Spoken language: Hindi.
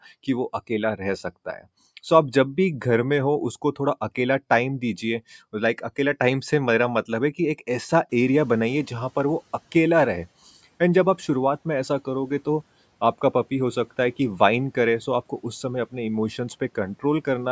कि वो अकेला रह सकता है सो so, आप जब भी घर में हो उसको थोड़ा अकेला टाइम दीजिए लाइक अकेला टाइम से मेरा मतलब है कि एक ऐसा एरिया बनाइए जहाँ पर वो अकेला रहे एंड जब आप शुरुआत में ऐसा करोगे तो आपका पपी हो सकता है कि वाइन करे सो आपको उस समय अपने इमोशंस पे कंट्रोल करना